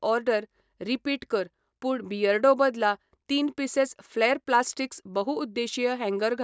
Order repeat कर पूण Beardo बदला तीन पिसेस फ्लॅर प्लास्टिक्स बहुउद्देशीय हॅंगर घाल.